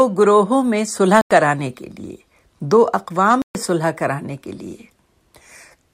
گروہوں میں صلح کرانے کے لیے دو اقوام صلح کرانے کے لیے